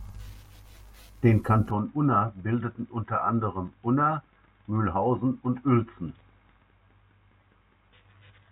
Den Kanton Unna bildeten unter anderen Unna, Mühlhausen und Uelzen.